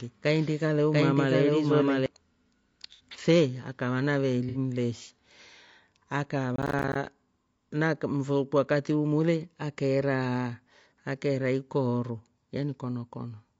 kaindika leu mama leri so le fe akava naveeli mleshi akavaa- na mfo wakati umule akeeraaa, akeraa ikooru (yani konokono)